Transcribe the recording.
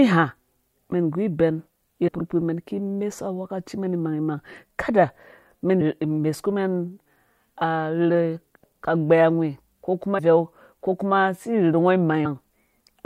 ha men gu ibɛn yadda kpurkpii mɛn ki mesuwe awekaci mɛn imangmang kada mɛn imesu kumɛn arherhe ka gbɛr ahwi ko kuma iveu ko kuma si rherhu ngɔ imangmang